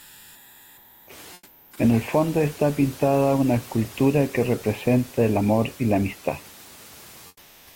En el fondo está pintada una escultura que representa el amor y la amistad.